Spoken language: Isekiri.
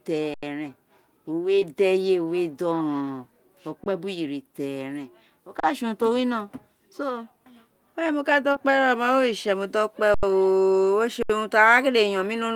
tere ren uwe da eyé, uwé da oron okpe biri uyiri teren ren o ka sé urun ti o hohoron so, were mo ka da okpé ren o mo gin oritse mo da okpé o wó sé urun ti ara kele yon mini